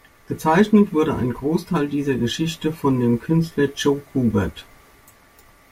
Gezeichnet wurde ein Großteil dieser Geschichten von dem Künstler Joe Kubert.